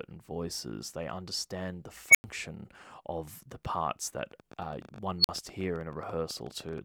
certain voices. They understand the function of the parts that uh, one must hear in a rehearsal to,